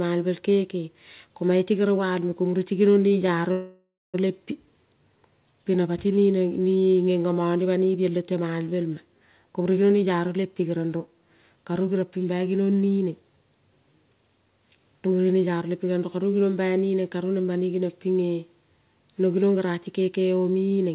temalve el keke ko maeti kere vaemo ko mure ginong neiaro lempe. Pe na pati ne neng ne ngeng ga mone banoi bialo temalvelma ko mure ginang nearo lempe gerong rong kani gerompi bai ginang ne neng mure neiaro lempe geriong karovu ginong bai ne neng karu neng banoi genling pinge no genong gera ti keke ome neng